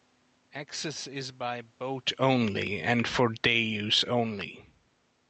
Access is by boat only and for day–use only.